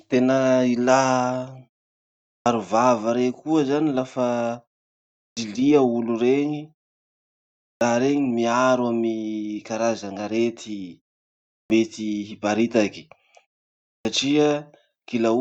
tena ilà arovava rey koa zany lafa lilia olo reny. Raha reny miaro amy karazan'arety mety hiparitaky satria kila